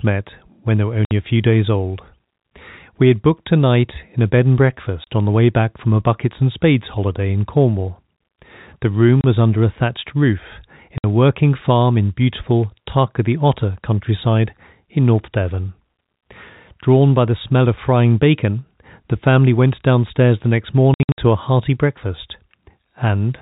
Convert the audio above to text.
met when they were only a few days old. We had booked a night in a bed and breakfast on the way back from a buckets and spades holiday in Cornwall. The room was under a thatched roof in a working farm in beautiful Tarka the Otter countryside in North Devon. Drawn by the smell of frying bacon, the family went downstairs the next morning to a hearty breakfast, and